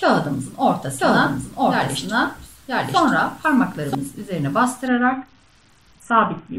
kağıdımızın ortasına yerleştiriyoruz. Sonra parmaklarımız üzerine bastırarak sabitliyoruz.